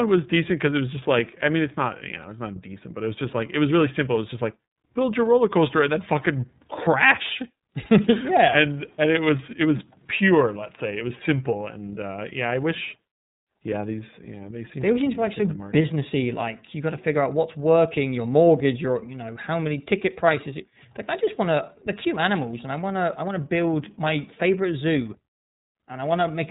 was decent because it was just like, I mean, it's not, you know, it's not decent, but it was just like, it was really simple. It was just like, build your roller coaster and then fucking crash. yeah. And, and it was, it was pure, let's say. It was simple. And, uh, yeah, I wish, yeah, these, yeah, they seem, they all seem to be like so businessy. Like, you got to figure out what's working, your mortgage, your, you know, how many ticket prices. Like, I just want to, the cute animals and I want to, I want to build my favorite zoo and I want to make